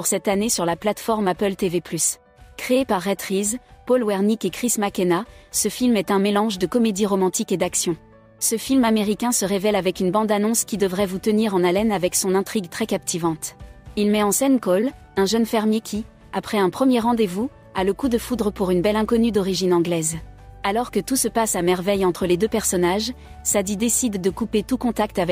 cette année sur la plateforme Apple TV+. Créé par Red Paul Wernick et Chris McKenna, ce film est un mélange de comédie romantique et d'action. Ce film américain se révèle avec une bande-annonce qui devrait vous tenir en haleine avec son intrigue très captivante. Il met en scène Cole, un jeune fermier qui, après un premier rendez-vous, a le coup de foudre pour une belle inconnue d'origine anglaise. Alors que tout se passe à merveille entre les deux personnages, Sadie décide de couper tout contact avec